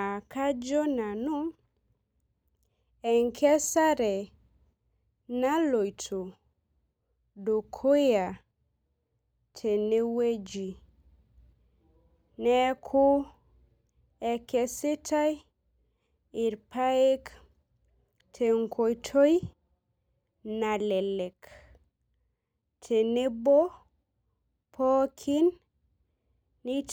kajo nanu enkesare naloito dukuya teneweji. Neeku ekesitae irpeak te nkoitoi nalelek tenebo pookin